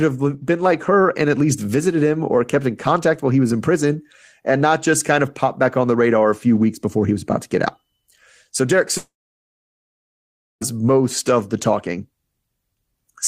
have been like her and at least visited him or kept in contact while he was in prison, and not just kind of popped back on the radar a few weeks before he was about to get out. So Derek's most of the talking,